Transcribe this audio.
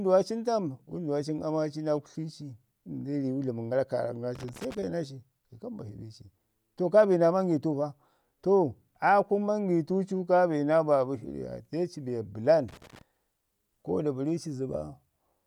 duma ci nən tam? wənduwa cin ana ci naa kutli ci. ɘnde riwu dlamən kaarak naa ci nən sai kayi naa ci kayi ka mbashi naa ci. To kaa bi naa mangitu po. To aa mangitu ci ka bi naa babu shirya te ci be bəlan. Ko da bari zəba,